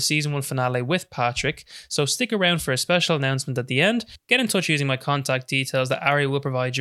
season one finale with Patrick, so stick around for a special announcement at the end. Get in touch using my contact details that Ari will provide you